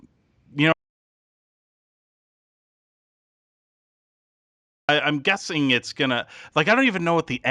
you know I, I'm guessing it's gonna like I don't even know what the